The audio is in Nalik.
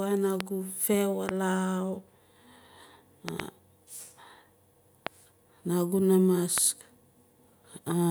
tuaa nagu fehwalau naguna mas